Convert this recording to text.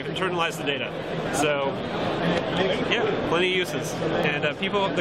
You've internalized the data. So yeah, plenty of uses. And uh, people, the